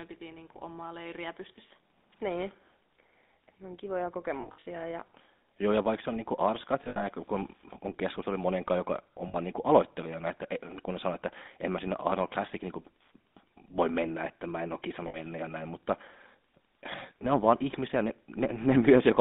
piti niin kuin omaa leiriä pystyssä. Niin. Ne on kivoja kokemuksia ja Joo, ja vaikka se on niin kuin arskat ja näin, kun on keskustellut monen kanssa, joka on vain niin aloittelijana, että e- kun ne sanoo, että en mä sinne Arnold Classic niin kuin voi mennä, että mä en ole kisannut ennen ja näin, mutta ne on vaan ihmisiä, ne, ne, ne myös, joka